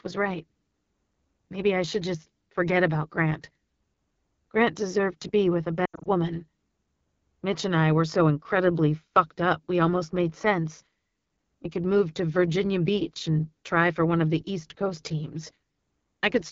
was right. Maybe I should just forget about Grant. Grant deserved to be with a better woman. Mitch and I were so incredibly fucked up we almost made sense. We could move to Virginia Beach and try for one of the East Coast teams. I could